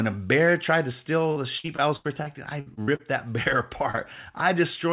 a bear tried to steal the sheep I was protecting, I ripped that bear apart. I destroyed